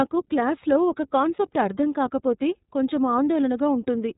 నాకు క్లాస్ లో ఒక కాన్సెప్ట్ అర్థం కాకపోతే కొంచెం ఆందోళనగా ఉంటుంది.